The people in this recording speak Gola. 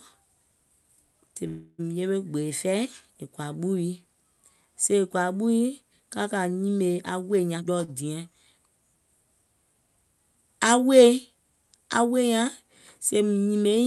sèèìm yewe gbèè fɛi è kɔ̀à ɓùi, sèè è kɔ̀à ɓùi, ka kà nyìmìè wòì nyaŋ jɔɔ diɛŋ, aŋ wòì, aŋ wòì nyaŋ sèè mìŋ nyìmè